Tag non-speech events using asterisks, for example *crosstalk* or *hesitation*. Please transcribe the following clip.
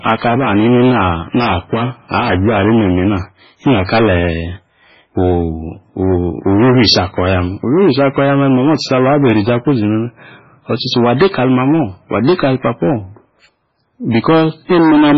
aka aba anini na *hesitation* kwa, ajuare meme eena, inakale *hesitation* ofiofi isi ako̱ yame. Ofiofi isi ako ya me̱, mamo tsitsi alung abi isri izakui me̱, otsitsi wa dekali mamo̱ wa dekali papa̱o̱ because nenime namo